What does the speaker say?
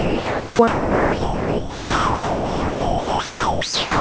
Afrika, kwan